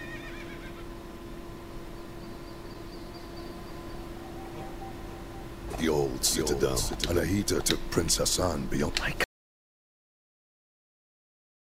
traitor to Prince Hassan beyond... I